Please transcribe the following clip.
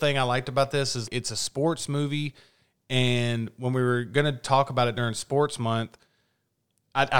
thing I liked about this is it's a sports movie, and when we were going to talk about it during Sports Month, I, I,